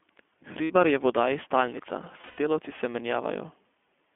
Hribar je v oddaji stalnica, sodelavci se menjavajo.